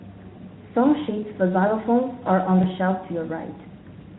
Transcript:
song sheets for xylophones are on the shelf to your right